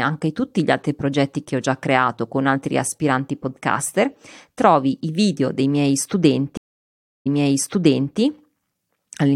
anche tutti gli altri progetti che ho già creato con altri aspiranti podcaster, trovi i video dei miei studenti